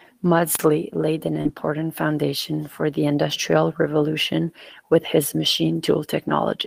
Maudslay laid an important foundation for the Industrial Revolution with his machine tool technology.